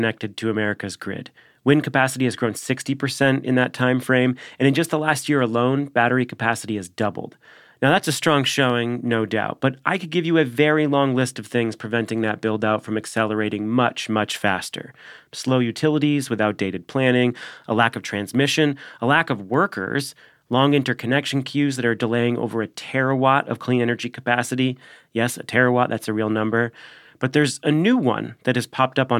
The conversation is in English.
connected to America's grid. Wind capacity has grown 60% in that time frame, and in just the last year alone, battery capacity has doubled. Now, that's a strong showing, no doubt, but I could give you a very long list of things preventing that build out from accelerating much, much faster. Slow utilities with outdated planning, a lack of transmission, a lack of workers, long interconnection queues that are delaying over a terawatt of clean energy capacity. Yes, a terawatt, that's a real number. But there's a new one that has popped up on